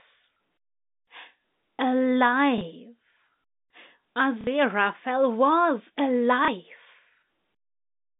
Alive! Aziraphale was alive!